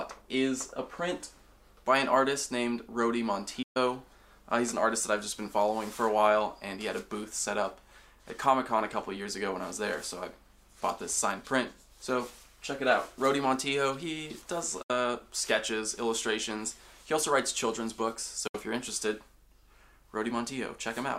is a print by an artist named Rody Montijo. Uh, he's an artist that I've just been following for a while, and he had a booth set up at Comic Con a couple years ago when I was there, so I bought this signed print. So check it out. Rody Montillo, he does uh, sketches, illustrations. He also writes children's books, so if you're interested, Rody Montillo, check him out.